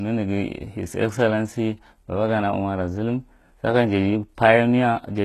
his excellency baba gana umara zullum sakan jaji